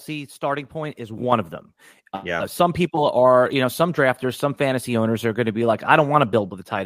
starting point is one of them. Yeah. Uh, some people are, you know, some drafters, some fantasy owners are going to be like, I don't want to build with a tight